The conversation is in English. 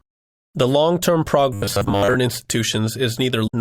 The long term progress of modern institutions is neither